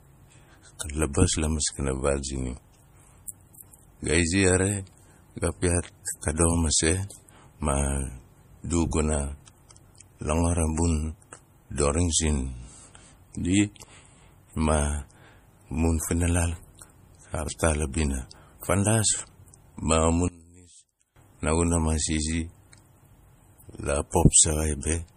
labas la maskana vaal zinim. Ga izi are ga piyaat ka doxo mase ma du gana longor a mun doring sin ai ma mun finaal lak a taa la bina, fandas ma a mun nis naaguna maas izi la pop saxai be,